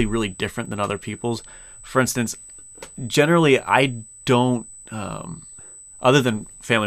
really different than other people's. For instance, generally, I don't. Um, other than family